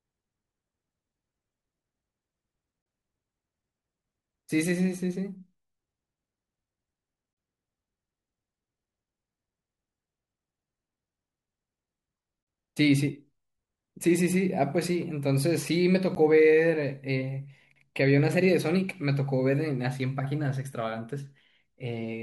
Sí, sí, sí, sí, sí. Sí, sí, sí, sí, sí. Ah, pues sí. Entonces sí me tocó ver eh, que había una serie de Sonic, me tocó ver en, así en páginas extravagantes eh,